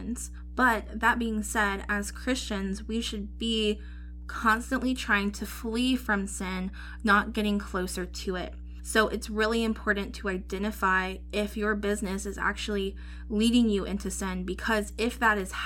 sins. But that being said, as Christians, we should be constantly trying to flee from sin, not getting closer to it. So it's really important to identify if your business is actually leading you into sin, because if that is